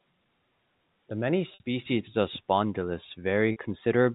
The many species of "Spondylus" vary considerably